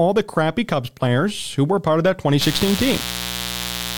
all the crappy Cubs players who were part of that 2016 team.